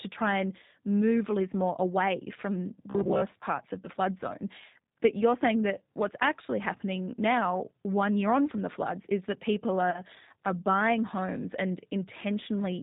to try and move Lismore away from the worst parts of the flood zone. But you're saying that what's actually happening now, one year on from the floods, is that people are, are buying homes and intentionally